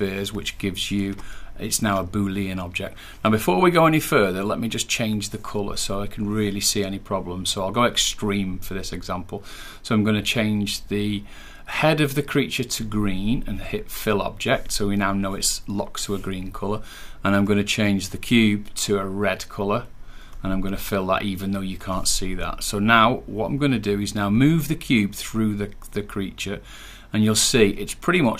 spheres which gives you it's now a boolean object now before we go any further let me just change the color so I can really see any problems so I'll go extreme for this example so I'm going to change the head of the creature to green and hit fill object so we now know it's locked to a green color and I'm going to change the cube to a red color and I'm going to fill that even though you can't see that so now what I'm going to do is now move the cube through the, the creature and you'll see it's pretty much